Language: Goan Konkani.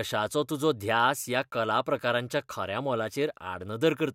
यशाचो तुजो ध्यास ह्या कला प्रकारांच्या खऱ्या मोलाचेर आडनदर करता.